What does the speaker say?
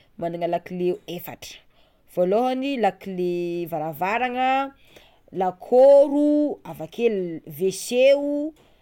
magnana lakile efatra, voalohany lakile varavaragna, lakôro avakeo WC